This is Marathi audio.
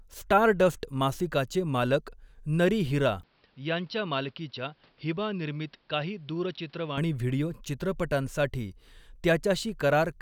स्टारडस्ट मासिकाचे मालक नरी हिरा यांच्या मालकीच्या हिबा निर्मीत काही दूरचित्रवाणी व्हिडिओ चित्रपटांसाठी त्याच्याशी करार